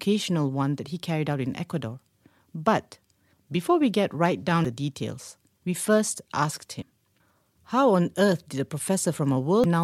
educational one that he carried out in Ecuador. But before we get right down the details, we first asked him how on earth did a professor from a world renowned